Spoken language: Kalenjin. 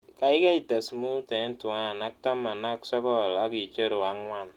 Gaigai tes mut eng' tuan ak taman ak sogol ak icheruu ang'wan